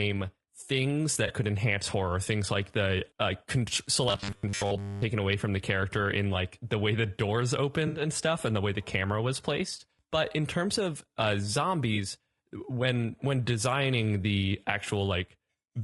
game things that could enhance horror things like the uh, con- selective control being taken away from the character in like the way the doors opened and stuff and the way the camera was placed but in terms of uh, zombies, when when designing the actual like